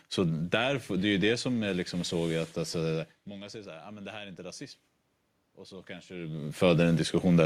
Så därför, det är ju det som jag liksom såg att alltså, många säger så här, ah, men det här är inte rasism. Och så kanske du föder en diskussion där.